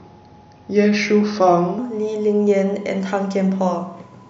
Ye Shufang Lee Ling Yen and Tan Kian Por